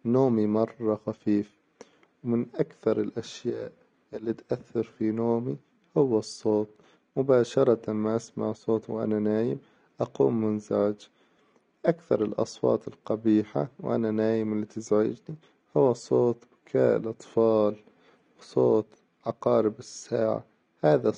نومي مرة خفيف، من أكثر الأشياء إللي تأثر في نومي هو الصوت، مباشرة ما اسمع صوت وأنا نايم أقوم منزعج أكثر الأصوات القبيحة وأنا نايم إللي تزعجني هو صوت بكاء الأطفال، وصوت عقارب الساعة هذا